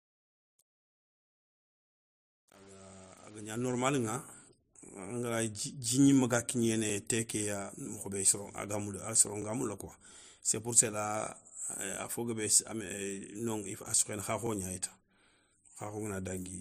bon aga agagna normaliŋa, angalayi dji gnimé ga kignéné té kéya mokho bé yi soron ga moula koi. C'est pour celà a fo guébé noŋa a sokhéné khakho gnay ta. Khakho ngana dangui